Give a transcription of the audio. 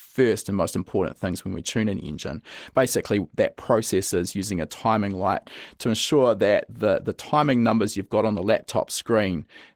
first and most important things when we tune an engine, basically that process is using a timing light to ensure that the, the timing numbers you've got on the laptop screen